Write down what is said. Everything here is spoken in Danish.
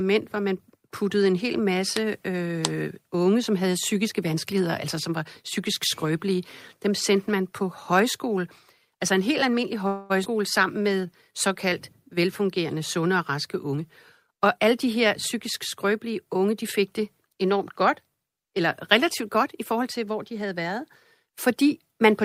hvor man puttede en hel masse øh, unge, som havde psykiske vanskeligheder, altså som var psykisk skrøbelige, dem sendte man på højskole, altså en helt almindelig højskole, sammen med såkaldt velfungerende, sunde og raske unge. Og alle de her psykisk skrøbelige unge, de fik det enormt godt eller relativt godt i forhold til, hvor de havde været, fordi man på